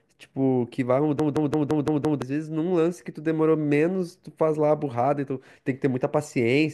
tipo, que vai mudar às vezes num lance que tu demorou menos, tu faz lá a burrada, então tem que ter muita paciência,